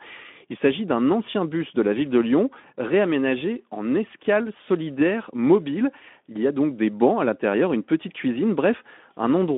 Il s'agit d'un ancien bus de la ville de Lyon, réaménagé en escale solidaire mobile. Il y a donc des bancs à l'intérieur, une petite cuisine, bref, un endroit